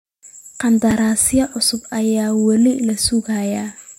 Qandaraasyada cusub ayaa wali la sugayaa.